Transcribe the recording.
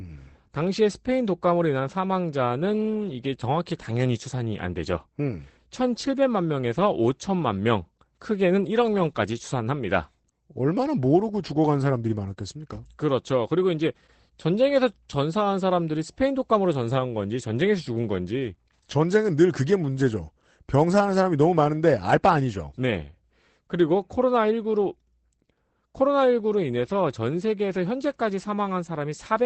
음. 당시에 스페인 독감으로 인한 사망자는 이게 정확히 당연히 추산이 안 되죠. 음. 1700만 명에서 5000만 명, 크게는 1억 명까지 추산합니다. 얼마나 모르고 죽어간 사람들이 많았겠습니까? 그렇죠. 그리고 이제 전쟁에서 전사한 사람들이 스페인 독감으로 전사한 건지 전쟁에서 죽은 건지 전쟁은 늘 그게 문제죠. 병사하는 사람이 너무 많은데 알 바 아니죠. 네. 그리고 코로나19로 코로나19로 인해서 전 세계에서 현재까지 사망한 사람이 400만